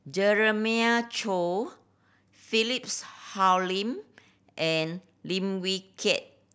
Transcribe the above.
Jeremiah Choy Philips Hoalim and Lim Wee Kiak